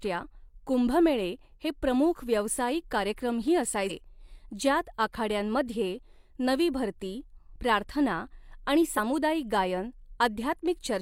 कुंभमेळे हे प्रमुख व्यावसायिक कार्यक्रमही असायचे, ज्यात आखाड्यांमध्ये नवी भरती, प्रार्थना आणि सामुदायिक गायन, आध्यात्मिक